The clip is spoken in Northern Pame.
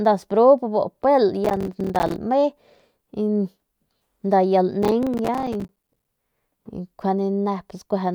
bu sparu nda kueje